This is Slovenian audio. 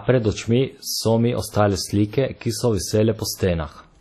pred očmi so mi ostale slike, ki so visele po stenah.